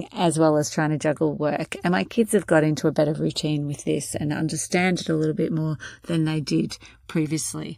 as well as trying to juggle work. And my kids have got into a better routine with this and understand it a little bit more than they did previously.